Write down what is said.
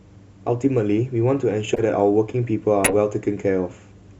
ultimately we want to ensure that our working people are well taken care of